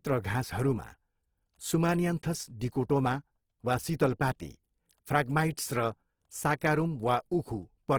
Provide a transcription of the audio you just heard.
र घाँसहरूमा सुमानियानथस डिकोटोमा वा सितलपाती, फ्राग्माइट्स र साकारुम वा उखु